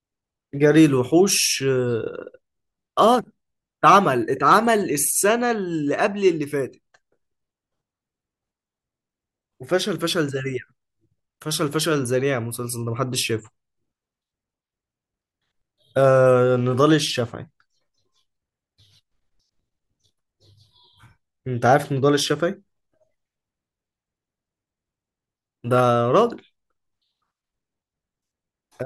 جري الوحوش اه آه، اتعمل اتعمل السنة اللي قبل اللي فاتت وفشل فشل ذريع فشل فشل ذريع المسلسل ده محدش شافه آه نضال الشافعي انت عارف نضال الشافعي ده راجل